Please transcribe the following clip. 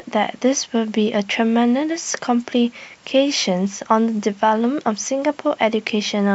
that this will be A tremendous complications on the development of Singapore educational